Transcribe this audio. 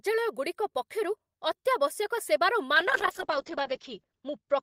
କାର୍ଯ୍ୟାଳୟଗୁଡ଼ିକ ପକ୍ଷରୁ ଅତ୍ୟାବଶ୍ୟକ ସେବାର ମାନ ହ୍ରାସ ପାଉଥିବା ଦେଖି ମୁଁ